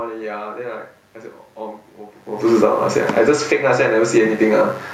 ah then like I say um 我我不知道 I say I just fake ah say I never see anything ah